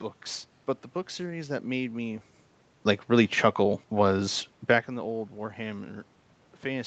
books, but the book series that made me like really chuckle was back in the old Warhammer fantasy